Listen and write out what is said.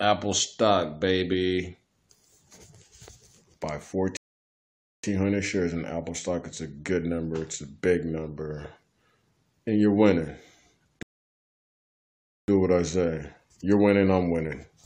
Apple stock, baby. Buy 1,400 shares in Apple stock. It's a good number. It's a big number. And you're winning. Do what I say. You're winning. I'm winning.